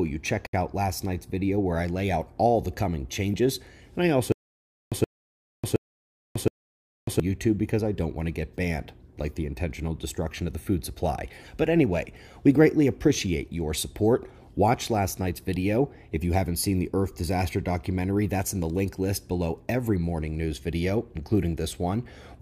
you check out last night's video where I lay out all the coming changes, and I also YouTube because I don't want to get banned like the intentional destruction of the food supply. But anyway, we greatly appreciate your support. Watch last night's video. If you haven't seen the Earth disaster documentary, that's in the link list below every morning news video, including this one.